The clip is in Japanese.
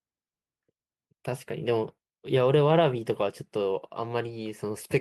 確かに。でも、いや、俺ワラビーとかはちょっとあんまりそのスペ